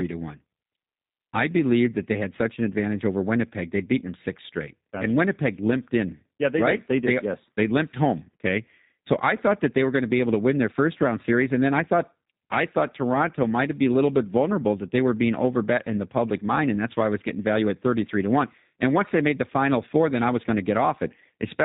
to one. I believe that they had such an advantage over Winnipeg; they'd beaten them six straight, gotcha. and Winnipeg limped in. Yeah, they right? did. They did. They, yes, they limped home. Okay, so I thought that they were going to be able to win their first round series, and then I thought I thought Toronto might be a little bit vulnerable that they were being overbet in the public mind, and that's why I was getting value at 33 to 1. And once they made the final four, then I was going to get off it,